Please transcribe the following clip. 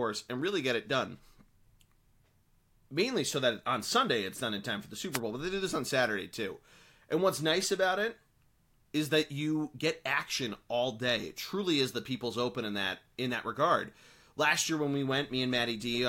course and really get it done. Mainly so that on Sunday it's done in time for the Super Bowl, but they do this on Saturday too. And what's nice about it is that you get action all day. It truly is the people's open in that in that regard. Last year when we went, me and Maddie D